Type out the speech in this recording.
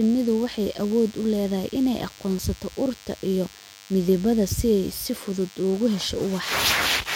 Shinnidu waxay awood u leedahay inay aqoonsato urta iyo midabada, si ay si fudud ugu hesho ubax.